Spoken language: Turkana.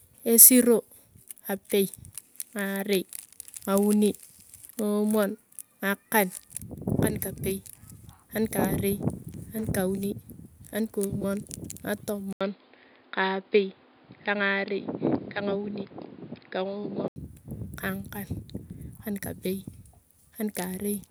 Esiro, apei, ngarei, ngauni, ngomon, ngakan kapei, ngakan karei, ngakan kauni, ngakan kamvon, ngatomon, ka apei, ka ngarei, ka ngauni, ka ngauni, ka ngomuon, ka ngakan kapei, ka ngakan karai, ka